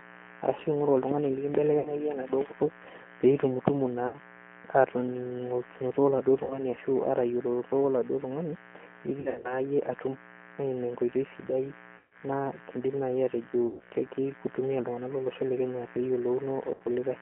arashu ing'oru oltung'ani likimbelekenyaki enaduo kutuk peitumutumu naa atoning'okinoto oladuo tung'ani ashu atayioloroto oladuo tung'ani nigira naayie atum naa ina enkoitoi sidai naa kindim naaji atejo keiki kitumia iltung'anak lolosho le kenya peyiolouno orkulikae